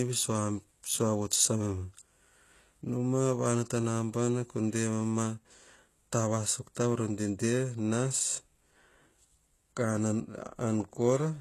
Sua vots sosame ma noma vanata anabaha tava sok ta kade ka nas an kora